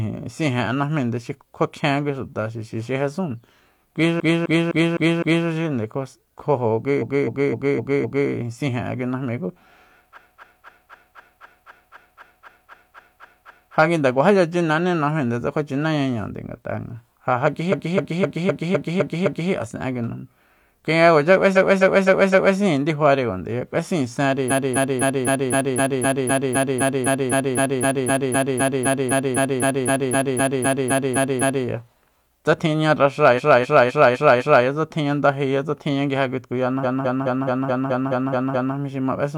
ijin sijen'e najmínde xi kuakjien kui xuta xixi xi jesun kui xu xi nde kjuajo kui sijen'e kui najmi ku ja nguinde juajícha chineni najminde tsa kjuachineña ñáa ngat'a ja ja kijí asen'e kui najmi kui nga kuacha b'esin difari k'uesi senriya tsa tjinña raxáaya tsa tjinña ndajeya tsa tjinña nguije tkuya kui najmi xi ma b'esun